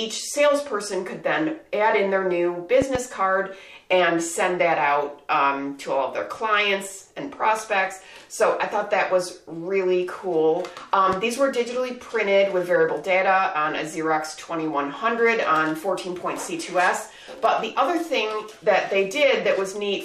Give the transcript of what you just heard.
each salesperson could then add in their new business card and send that out um, to all of their clients and prospects. So I thought that was really cool. Um, these were digitally printed printed with variable data on a Xerox 2100 on 14 C2S. But the other thing that they did that was neat